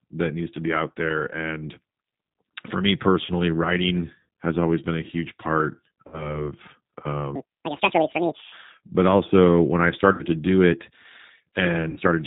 that needs to be out there. And for me personally, writing has always been a huge part of, um, I guess, stress release for me. But also, when I started to do it and started